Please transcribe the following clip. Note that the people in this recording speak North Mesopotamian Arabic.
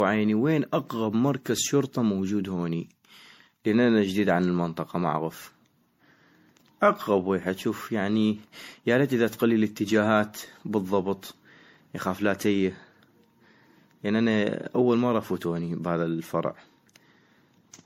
عيني وين اقغب مركز شرطة موجود هوني؟ لان أنا جديد عن المنطقة معغف - اقغب ويحد شوف يعني يا ريت اذا تقلي الاتجاهات بالضبط أخاف لا اتيه، لان أنا أول مرة افوت هوني بهذا الفرع